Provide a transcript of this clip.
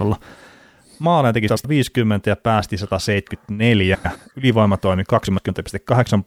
Maaleja teki 150 ja päästi 174, ylivoima toimi 20,8